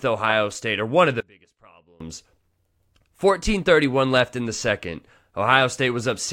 Ohio State, or one of the biggest problems, 14:31 left in the second. Ohio State was up